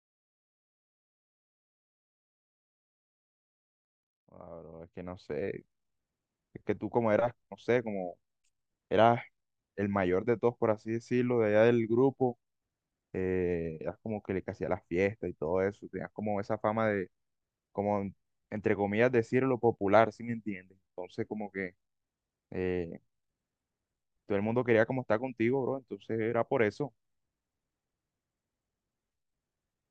Ah, bro, es que no sé, es que tú como eras, no sé, como eras el mayor de todos, por así decirlo, de allá del grupo, eh, eras como que le que hacía las fiestas y todo eso, tenías como esa fama de, como, en- entre comillas, decirlo popular, si me entiendes? Entonces, como que eh, todo el mundo quería como estar contigo, bro, entonces era por eso.